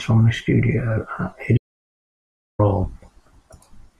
from the studio are Perov.